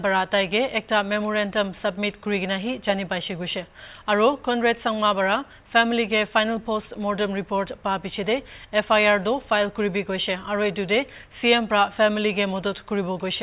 Bharatai ৰাইগে এটা memorandum submit কৰি কিনাহি জানি পাইছে গৈছে আৰু কনৰেড চাংমাবৰা ফেমিলিগে ফাইনেল পষ্ট মৰ্ডাম ৰিপৰ্ট পা পিছেদে এফ আই আৰ দো ফাইল কৰিবি কৈছে আৰু এইটোতে চি এম পৰা ফেমিলিগে মদত কৰিব কৈছে